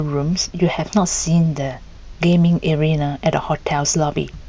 rooms you have not seen the gaming arena at hotel's lobby